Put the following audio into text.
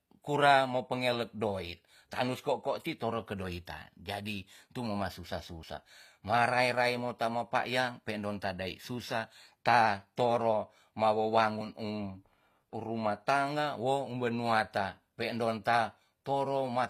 kura mo pengelet doit tanus ko'ko ti toro kedoitan jadi tu mo ma susa susa marai rai mota mapa'yang pe ndon tadai susa ta toro mawo wangun um rumah tangga wo wanua ta pe ndon ta toro ma